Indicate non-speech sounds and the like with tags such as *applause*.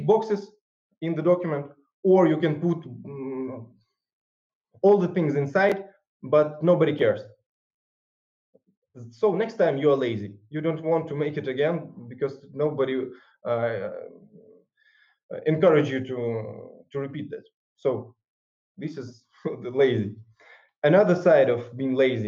boxes in the document, or you can put mm, all the things inside, but nobody cares. So next time you are lazy, you don't want to make it again because nobody uh, uh encourage you to to repeat that. So this is *laughs* the lazy. Another side of being lazy